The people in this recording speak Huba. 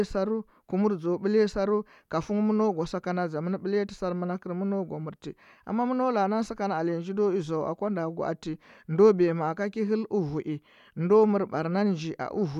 saru kumur dȝea ɓelɚ sara kafam mɚnu go sakana dȝamɚn ɓɚlɚti sar mɚlarkɚr mɚ no gwa mɚr ti amma mɚ laa nan saka na alenji ndo i zoa wa wa nda gwaati ndo bɚya ma’a ka ki hel ɚvui ndo mɚr ɓar na nɚ nji ɚvui